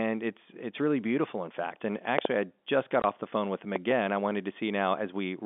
And it's it's really beautiful, in fact. And actually, I just got off the phone with him again. I wanted to see now, as we